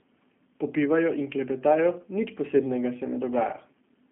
Popivajo in klepetajo, nič posebnega se ne dogaja.